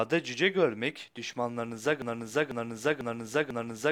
Rüyada cüce görmek düşmanlarınıza yorumlanır.